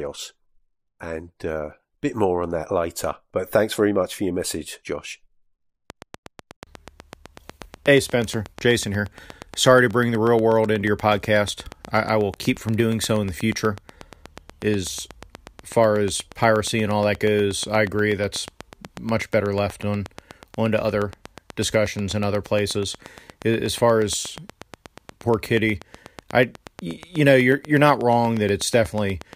chaos. And uh, a bit more on that later. But thanks very much for your message, Josh. Hey, Spencer. Jason here. Sorry to bring the real world into your podcast. I, I will keep from doing so in the future. As far as piracy and all that goes, I agree that's much better left on onto other discussions in other places. As far as poor Kitty, I you know you're you're not wrong that it's definitely